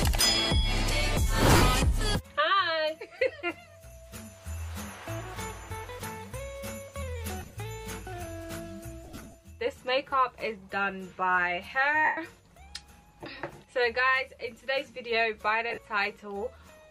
Hi. this makeup is done by her. So guys, in today's video, by the title,